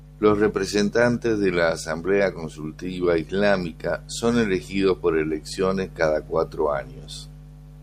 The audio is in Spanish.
Los representantes de la Asamblea Consultiva Islámica son elegidos por elecciones cada cuatro años.